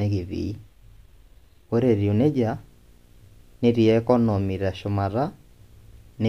nikitii ore etiu nejia netii economy teshumata